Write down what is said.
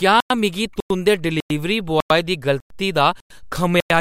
क्या में तुंʼदे डलीवरी बॉय दी गलती दा खमेआजा